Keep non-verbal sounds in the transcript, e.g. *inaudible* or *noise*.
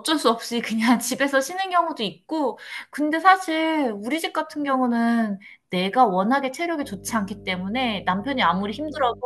어쩔 수 없이 그냥 *laughs* 집에서 쉬는 경우도 있고, 근데 사실 우리 집 같은 경우는 내가 워낙에 체력이 좋지 않기 때문에 남편이 아무리 힘들어도